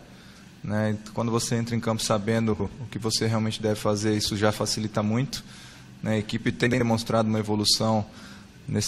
Né? Quando você entra em campo sabendo o que você realmente deve fazer, isso já facilita muito. Né? A equipe tem demonstrado uma evolução nesse